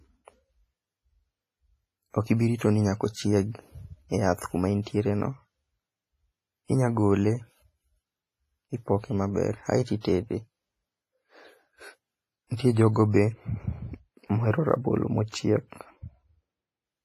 ok ibirito ni nyaka ochiegi e yath kuma entiere no. Inya gole ipoke maber aito itede. Nitie jogo be mohero rabolo mochiek.